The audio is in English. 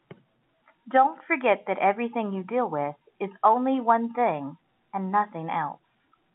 Don't forget that everything you deal with is only one thing and nothing else.